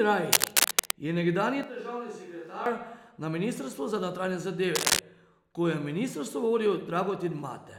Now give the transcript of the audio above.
Zinrajh je nekdanji državni sekretar na ministrstvu za notranje zadeve, ko je ministrstvo vodil Dragutin Mate.